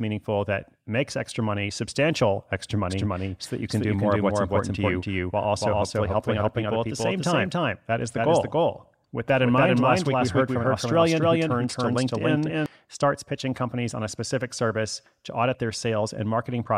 meaningful that makes extra money, substantial extra money, so that you can do more of what's important to you while also hopefully helping other people at the same time. That is the goal. With that in mind, last week we heard from an Australian who turns to LinkedIn, starts pitching companies on a specific service to audit their sales and marketing